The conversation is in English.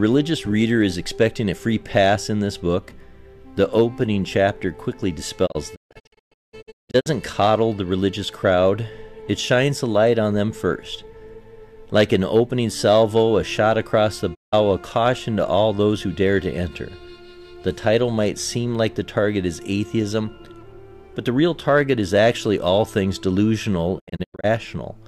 religious reader is expecting a free pass in this book, the opening chapter quickly dispels that. It doesn't coddle the religious crowd, it shines a light on them first. Like an opening salvo, a shot across the bow, a caution to all those who dare to enter. The title might seem like the target is atheism, but the real target is actually all things delusional and irrational,